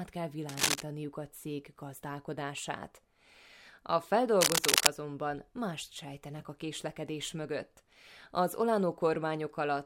kell világítaniuk a cég gazdálkodását. A feldolgozók azonban mást sejtenek a késlekedés mögött. Az olánó kormányok alatt